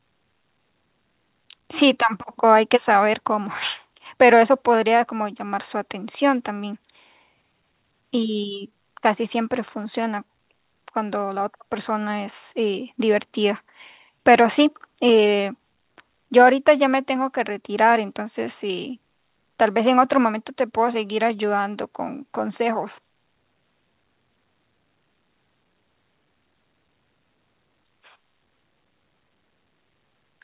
Sí, tampoco hay que saber cómo, pero eso podría como llamar su atención también y casi siempre funciona cuando la otra persona es eh, divertida. Pero sí, eh, yo ahorita ya me tengo que retirar, entonces sí, tal vez en otro momento te puedo seguir ayudando con consejos.